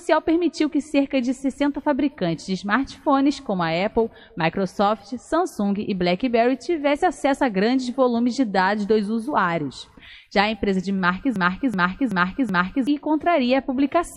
social permitiu que cerca de 60 fabricantes de smartphones, como a Apple, Microsoft, Samsung e BlackBerry, tivessem acesso a grandes volumes de dados dos usuários. Já a empresa de Mark e contraria a publicação.